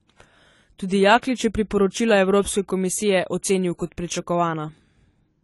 Tudi Jaklič je priporočila Evropske komisije ocenil kot pričakovana.